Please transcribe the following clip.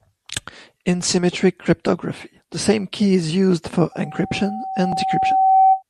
In symmetric cryptography the same key is used for encryption and decryption.